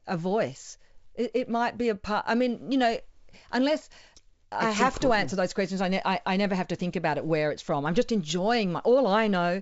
a voice. It, it might be a part. I mean, you know, unless it's I have important. to answer those questions. I, ne- I, I, never have to think about it where it's from. I'm just enjoying my. All I know